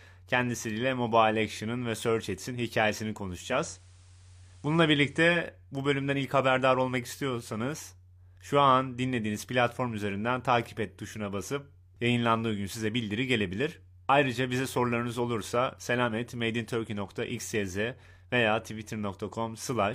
Kendisiyle Mobile Action'ın ve Search Ads'in hikayesini konuşacağız. Bununla birlikte bu bölümden ilk haberdar olmak istiyorsanız şu an dinlediğiniz platform üzerinden takip et tuşuna basıp yayınlandığı gün size bildiri gelebilir. Ayrıca bize sorularınız olursa selamet madeinturkey.xyz veya twitter.com slash